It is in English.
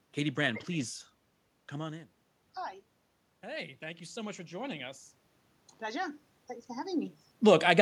Katie Brand, please come on in. Hi. Hey, thank you so much for joining us. Pleasure. Thanks for having me. Look, I got